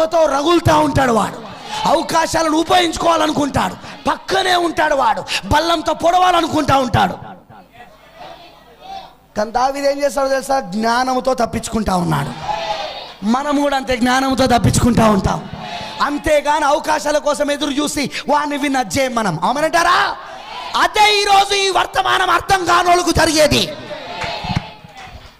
పగతో రగులుతూ ఉంటాడు వాడు అవకాశాలను ఉపయోగించుకోవాలనుకుంటాడు పక్కనే ఉంటాడు వాడు బల్లంతో పొడవాలనుకుంటా ఉంటాడు కానీ ఏం చేస్తాడో తెలుసా జ్ఞానంతో తప్పించుకుంటా ఉన్నాడు మనం కూడా అంతే జ్ఞానంతో తప్పించుకుంటా ఉంటాం అంతేగాని అవకాశాల కోసం ఎదురు చూసి వాడిని విన్న జయం మనం అవునంటారా అదే ఈరోజు ఈ వర్తమానం అర్థం కానోళ్ళకు జరిగేది